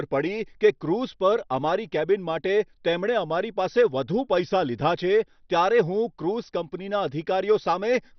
પડી કે ક્રૂઝ પર અમારી કેબિન માટે તેમણે અમારી પાસે વધુ પૈસા લીધા છે, ત્યારે હું ક્રૂઝ કંપનીના અધિકારીઓ સામે